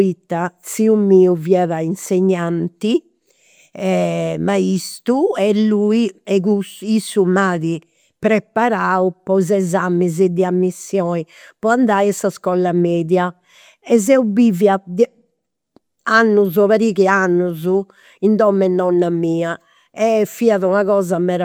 poita tziu miu fiat insegnanti, maistu, e lui e cus e issu m'at preparau po s'esamis de amissioni po andai in s'iscola media. E seu bivia annus, una 'e annus in dom'e nonna mia. E fiat una cosa